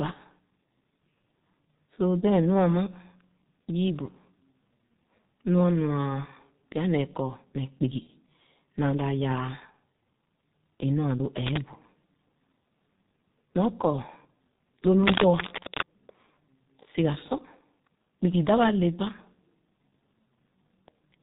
ba. So, dɛnɛ nu ama yü bu, nua nua pya nēē kɔ kpugi naa dāp yaa eebu nɔɔ kɔ, lō nu yɔ ā sigha sor, kpugi dāp alé bā